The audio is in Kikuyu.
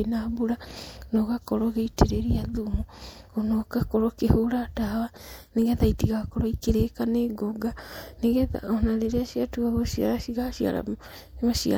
na mbura, na ũgakorwo ũgĩitĩrĩria thumu. Ona ũgakorwo ũkĩhũra ndawa nĩgetha itigakorwo ikĩrĩka nĩ ngũnga, nĩgetha ona rĩrĩa ciatua gũciara cigaciara maciara